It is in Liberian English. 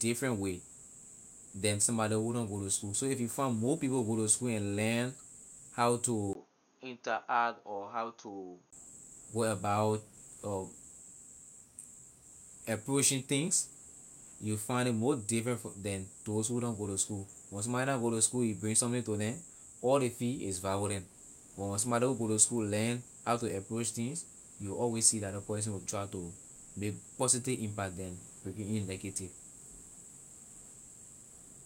different way than somebody who na go to school so if you find more people go to school and learn how to interact or how to go about approaching things you will find it more different than those who don't go to school when somebody na go to school you bring something to them all ley feel is violence but somebody who go to school learn how to approach things you will always see that la person will try to make positive impact than to be negative.